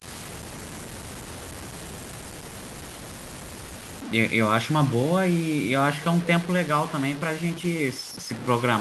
Eu, eu acho uma boa e eu acho que é um tempo legal também para a gente s- se programar,